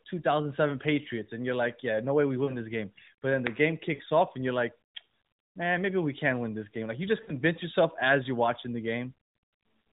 2007 Patriots, and you're like, yeah, no way we win this game. But then the game kicks off, and you're like, man, maybe we can win this game. Like you just convince yourself as you're watching the game.